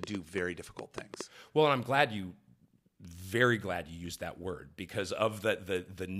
do very difficult things. Well, and I'm glad you very glad you used that word because of the, the the